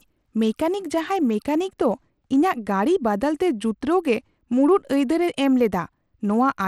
Mechanic ᱡᱟᱦᱟᱭ mechanic ᱫᱚ ᱤᱧᱟᱹᱜ ᱜᱟᱹᱰᱤ ᱵᱟᱫᱟᱞᱛᱮ ᱡᱩᱛᱨᱟᱹᱣ ᱜᱮ ᱢᱩᱲᱩᱫ ᱟᱹᱭᱫᱟᱨᱮ ᱮᱢᱞᱮᱫᱟ ᱾ ᱱᱚᱶᱟ